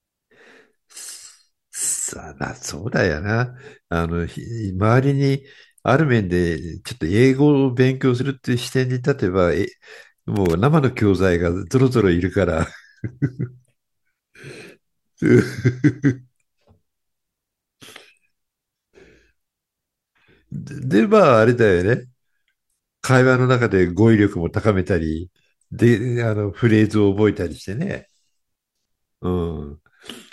さあ、そうだよな。あの、ひ周りにある面でちょっと英語を勉強するっていう視点に立てば、え、もう生の教材がぞろぞろいるから。で、でまあ、あれだよね。会話の中で語彙力も高めたり、で、あの、フレーズを覚えたりしてね。うん。